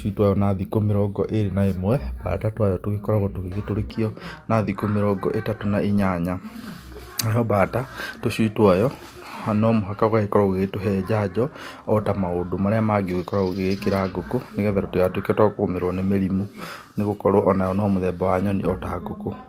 twayo na thikũ mĩrongo ĩrĩ na ĩmwe, mbata twayo tũgĩkoragwo tũgĩtũrĩkio na thikũ mĩrongo ĩtatũ na inyanya. Nayo mbata tũcui twayo no mũhaka ũkorwo ũgĩtũhe njanjo ota maũndũ marĩa mangĩ ũkoragwo ũgĩkĩra ngũkũ, nĩgetha tũtigatuĩke twa kũgũmĩrwo nĩ mĩrimũ, nĩgũkorwo onayo nĩ mũthemba wa nyoni ota ngũkũ.